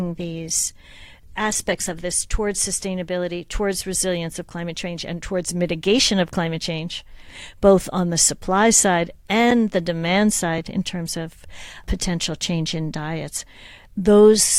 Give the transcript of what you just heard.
these aspects of this towards sustainability towards resilience of climate change and towards mitigation of climate change both on the supply side and the demand side in terms of potential change in diets those